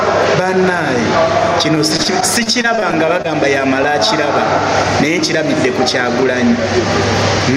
bannaaye kino sikiraba nga bagamba yamala akiraba naye nkirabidde ku kyagulanyi hmm?